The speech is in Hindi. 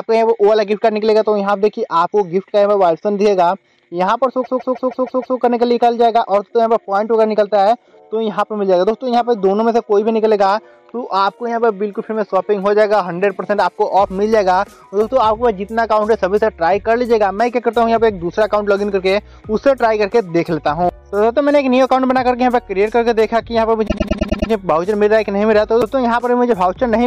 आपका यहाँ पर ओ वाला गिफ्ट कार्ड निकलेगा तो यहाँ पर देखिए आपको गिफ्ट का यहाँ पर वाइसन दिएगा यहाँ पर शो करने के लिए निकल जाएगा और तो यहाँ पर पॉइंट वगैरह निकलता है तो यहाँ पर मिल जाएगा दोस्तों यहाँ पर दोनों में से कोई भी निकलेगा तो आपको यहाँ पर बिल्कुल फ्री में शॉपिंग हो जाएगा 100 आपको ऑफ मिल जाएगा दोस्तों आपको जितना अकाउंट है सभी से ट्राई कर लीजिएगा मैं क्या करता हूँ यहाँ पर एक दूसरा अकाउंट लॉगिन करके उससे ट्राई करके देख लेता हूँ तो दोस्तों मैंने एक न्यू अकाउंट बना करके यहाँ पर क्रिएट करके देखा कि यहाँ पर मुझे भाउचर मिल रहा है कि नहीं मिल रहा तो दोस्तों यहाँ पर मुझे भाउचर नहीं